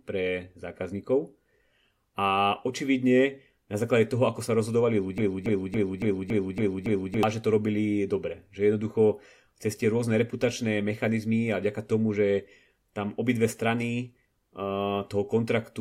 pre zákazníkov. A očividne na základe toho, ako sa rozhodovali ľudia, zdá, že to robili dobre. Že jednoducho cez tie rôzne reputačné mechanizmy a vďaka tomu, že tam obidve strany eh, toho kontraktu